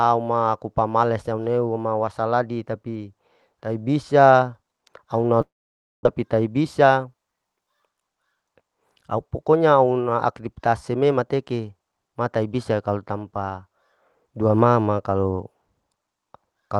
au ma aku pamalas au neu wasaladi tapi tahai bisa au na tapi tak bisa au pokoknya auna akripate seme mateke, ma tahi bisa kalu tampa dua ma ma kalu, kalu